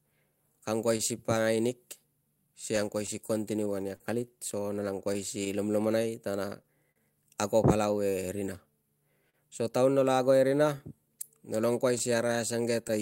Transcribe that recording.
ka angkuai si pakangai nig si angkuai si continue ani akalit. So nala angkuai si lomlomonai ta na ago palau e rina. So taun nolo ago e rina, nolo angkuai si arai asukang ke ta